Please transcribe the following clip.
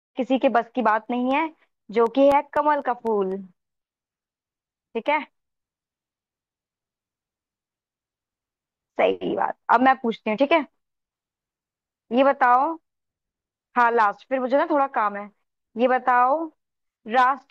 किसी के बस की बात नहीं है जो कि है कमल का फूल ठीक है सही बात अब मैं पूछती हूँ ठीक है ये बताओ हाँ लास्ट फिर मुझे ना थोड़ा काम है ये बताओ राष्ट्रीय